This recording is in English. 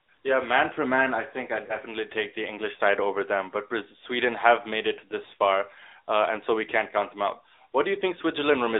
Yeah, man for man, I think I definitely take the English side over them. But Sweden have made it this far, uh, and so we can't count them out. What do you think Switzerland were